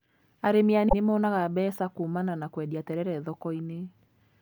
Arĩmi a nĩmonaga mbeca kuumana na kwendia terere thoko-inĩ.